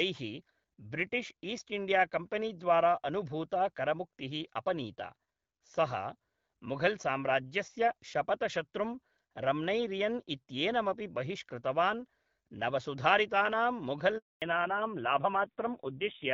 यैः British East India company द्वारा अनुभूता करमुक्तिः अपनीता, सः मुघल् साम्राज्यस्य शपथशत्रुं रम्नैरियन् इत्येनमपि बहिष्कृतवान्, नवसुधारितानां मुघल् सेनानां लाभमात्रम् उद्दिश्य